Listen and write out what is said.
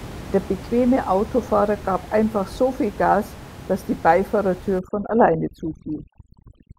Der bequeme Autofahrer gab einfach so viel Gas, dass die Beifahrertür von alleine zufiel.